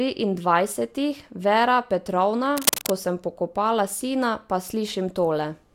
triindvajsetih, Vera Petrovna, ko sem pokopala sina, pa slišim tole!